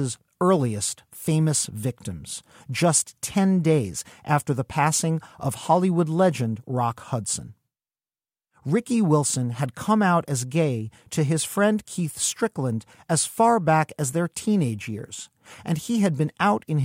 earliest famous victims, just 10 days after the passing of Hollywood legend Rock Hudson. Ricky Wilson had come out as gay to his friend Keith Strickland as far back as their teenage years, and he had been out in